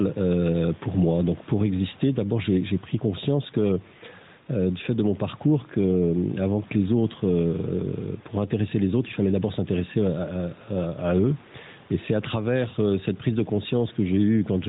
pour moi. Donc pour exister, d'abord j'ai pris conscience que euh, du fait de mon parcours que euh, avant que les autres, euh, pour intéresser les autres, il fallait d'abord s'intéresser à, eux. Et c'est à travers euh, cette prise de conscience que j'ai eue quand